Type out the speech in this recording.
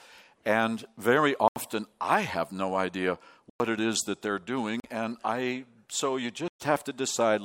And very often, I have no idea what it is that they're doing, and I so you just have to decide